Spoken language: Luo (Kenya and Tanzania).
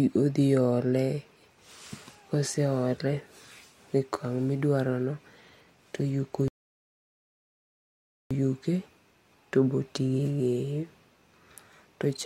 othi ole koseole e okong' midwarono' to oyuke oyuke, to obotinge' nge'ye to